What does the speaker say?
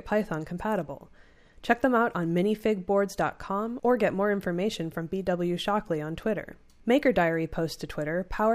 CircuitPython compatible. Check them out on minifigboards.com or get more information from BW Shockley on Twitter. Maker Diary posts to Twitter power